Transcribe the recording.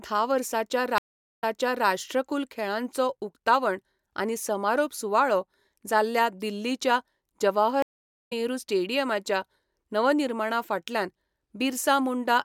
धा वर्साच्या राष्ट्रकुल खेळांचो उक्तावण आनी समारोप सुवाळो जाल्ल्या दिल्लीच्या जवाहरलाल नेहरू स्टेडियमाच्या नवनिर्माणा फाटल्यान बिरसा मुंडा